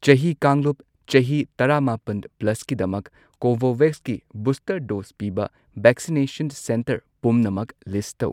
ꯆꯍꯤ ꯀꯥꯡꯂꯨꯞ ꯆꯍꯤ ꯇꯔꯥꯃꯥꯄꯟ ꯄ꯭ꯂꯁꯀꯤꯗꯃꯛ ꯀꯣꯚꯣꯚꯦꯛꯁꯀꯤ ꯕꯨꯁꯇꯔ ꯗꯣꯁ ꯄꯤꯕ ꯚꯦꯛꯁꯤꯅꯦꯁꯟ ꯁꯦꯟꯇꯔ ꯄꯨꯝꯅꯃꯛ ꯂꯤꯁ ꯇꯧ꯫